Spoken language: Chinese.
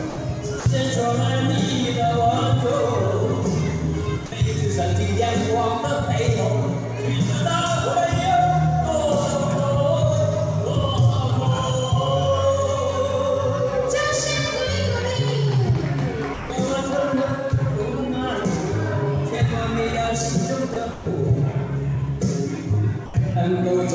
going